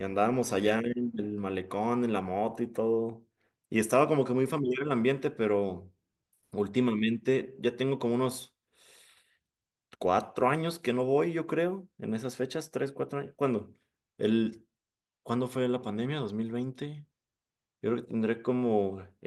andábamos allá en el malecón, en la moto y todo. Y estaba como que muy familiar el ambiente, pero últimamente ya tengo como unos cuatro años que no voy, yo creo, en esas fechas, tres, cuatro años. ¿Cuándo? El, ¿cuándo fue la pandemia? dos mil veinte Yo creo que tendré como